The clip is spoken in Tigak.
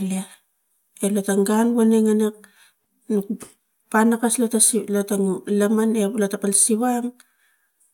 e la tang gun voneng enak pu pana kus lo ta taman ge lo ta siva